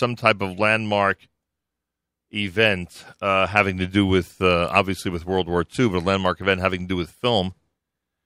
some type of landmark event uh, having to do with, uh, obviously, with World War II, but a landmark event having to do with film